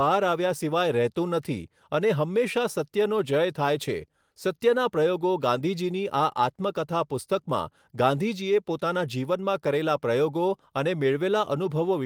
બહાર આવ્યા સિવાય રહેતું નથી અને હંમેશાં સત્યનો જય થાય છે સત્યના પ્રયોગો ગાંધીજીની આ આત્મકથા પુસ્તકમાં ગાંધીજીએ પોતાના જીવનમાં કરેલા પ્રયોગો અને મેળવેલા અનુભવો